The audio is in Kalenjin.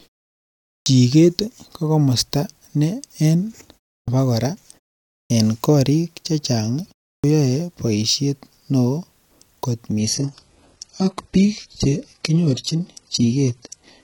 Chikeet ko komosta ne enkopokoraen korik chechang koyoei poishet neo kot mising ak piik chekinyorchini chikeet